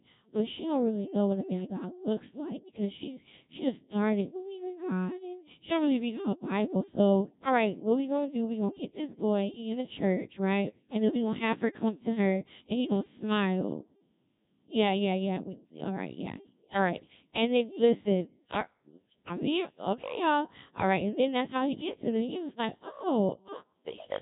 but she don't really know what a man of God looks like because she's she just started believing God and she don't really read her Bible. So, all right, what we gonna do? We gonna get this boy, he in a church, right? And then we gonna have her come up to her and he gonna smile. Yeah, yeah, yeah. We all right, yeah. All right. And then listen, our, I'm being okay, y'all. All right. And then that's how he gets. And then he was just like, oh, uh, did he just